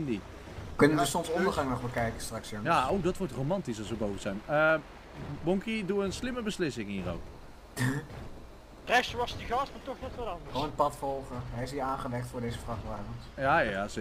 Mandy. Kunnen we soms ondergang nog bekijken straks, jongens? Ja, oh, dat wordt romantisch als we boven zijn. Eh, Bonky, doe een slimme beslissing hier ook. was die gas, maar toch net wat anders. Gewoon het pad volgen. Hij is hier aangelegd voor deze vrachtwagens. Ja, ja,